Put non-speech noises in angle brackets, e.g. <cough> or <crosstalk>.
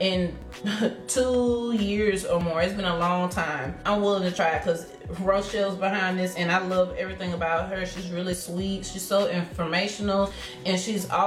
in <laughs> two years or more. It's been a long time. I'm willing to try it because Rochelle's behind this and I love everything about her. She's really sweet. She's so informational and she's